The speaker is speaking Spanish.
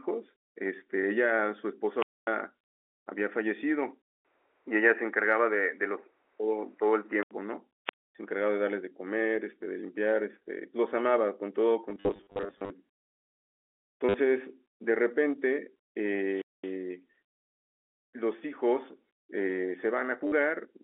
hijos, este, ella, su esposo había, había fallecido, y ella se encargaba de, de los, todo, todo el tiempo, ¿no? Se encargaba de darles de comer, este, de limpiar, este, los amaba con todo, con todo su corazón. Entonces, de repente, eh, los hijos eh, se van a jugar,